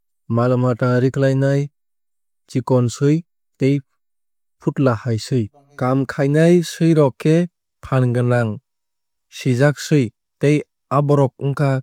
mal mata rwkhlai nai chikon swui tei futla hai swui. Kaam khainai swui rok khe phaan gwnang sijak swui tei aborok wngkha